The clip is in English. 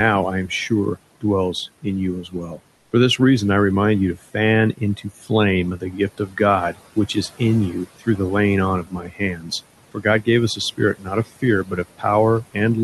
now I am sure dwells in you as well. For this reason, I remind you to fan into flame the gift of God which is in you through the laying on of my hands. For God gave us a spirit not of fear, but of power and